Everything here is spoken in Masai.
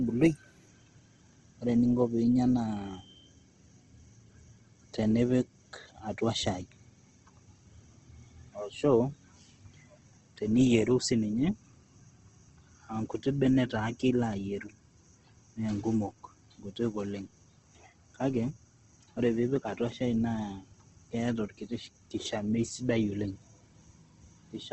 aitubului, ore eninko pee inya naa atua shai ipik, Ashu teniyieru sii ninye aa nkuti benek taa naa ore pee ipik atua shai naa keeta olchamei sidai oleng, neeku